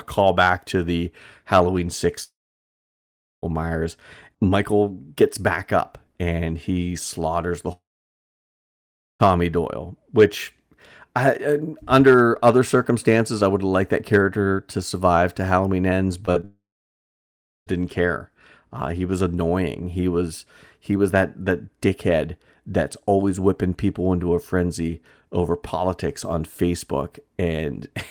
callback to the Halloween 6 Myers. Michael gets back up and he slaughters the Tommy Doyle, which I, under other circumstances, I would have liked that character to survive to Halloween Ends, but didn't care. Uh, he was annoying. He was he was that that dickhead that's always whipping people into a frenzy over politics on Facebook and,